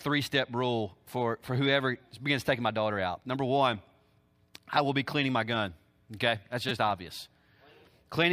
three step rule for, for whoever begins taking my daughter out. Number one, I will be cleaning my gun. Okay? That's just obvious. Cleaning